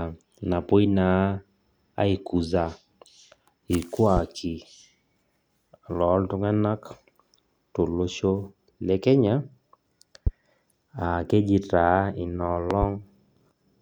napuoi naa aikuza ilkuaki looltung'anak tolosho le Kenya , aa keji taa ina olong'